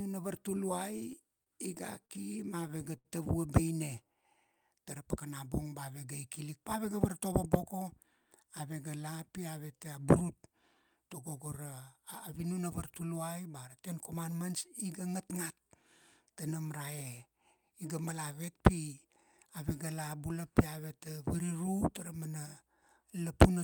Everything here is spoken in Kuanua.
na vartuluai iga ki ma ave ga tavua baine, ta ra pakana bung ba ave ga i kilik pa ave ga vartovo boko, ave ga la pi ave ta burut, tago go ra a vinun na vartuluai ba ra ten commandments iga ngat ngat ta nam rae. Iga mal avet pi ave ga la bula pi ave ta variru ta ra mana lapun na